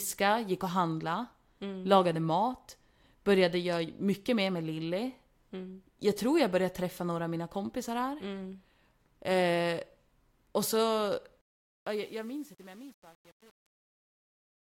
Diska, gick och handla, mm. lagade mat. Började göra mycket mer med Lilly. Mm. Jag tror jag började träffa några av mina kompisar här. Mm. Eh, och så, jag, jag minns inte men jag minns bara att jag blev som att jag